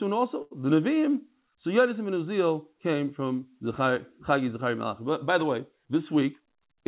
soon also. The Nevi'im, so Yonisam ben Uzil came from Chagi Zechari Malachi. But by the way, this week